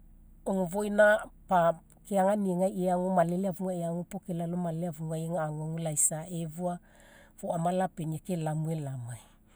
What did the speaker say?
ogofoina keaga niegai eagu malele afugai eagu puo ke lalao malele afugai ega aguagu laisa efua foama lapenia ke lamue lamai.